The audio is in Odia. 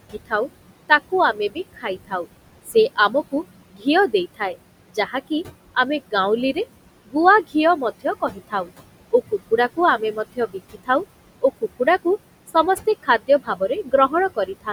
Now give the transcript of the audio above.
ବିକିଥାଉ, ତାକୁ ଆମେ ବି ଖାଇଥାଉ, ସେ ଆମକୁ ଘିଅ ଦେଇଥାଏ ଯାହାକି ଆମେ ଗାଉଁଲି ରେ ଗୁଆ ଘିଅ ମଧ୍ୟ କହିଥାଉ ଓ କୁକୁଡ଼ାକୁ ଆମେ ମଧ୍ୟ ବିକିଥାଉ ଓ କୁକୁଡ଼ାକୁ ସମସ୍ତେ ଖାଦ୍ୟ ଭାବରେ ଗ୍ରହଣ କରିଥାଆନ୍ତି